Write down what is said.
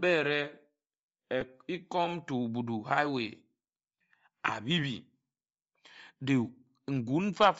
ereh ikom to obudu highway abibi nkún mfa-mfa